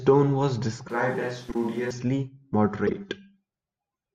tone was described as studiously moderate.